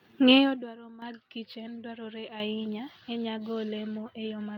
Ng'eyo dwaro mag kichen dwarore ahinya e nyago olemo e yo